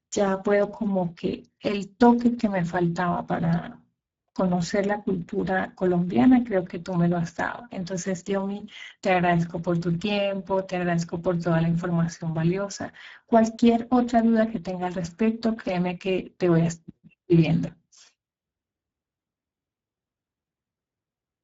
Ya puedo como que el toque que me faltaba para conocer la cultura colombiana, creo que tú me lo has dado. Entonces, Diomi, te agradezco por tu tiempo, te agradezco por toda la información valiosa. Cualquier otra duda que tenga al respecto, créeme que te voy a estar pidiendo.